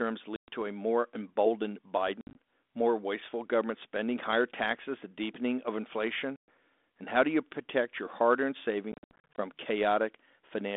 lead to a more emboldened Biden, more wasteful government spending, higher taxes, the deepening of inflation? And how do you protect your hard earned savings from chaotic financial